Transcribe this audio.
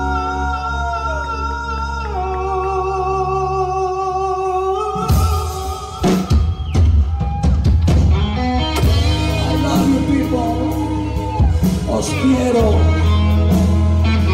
Os quiero.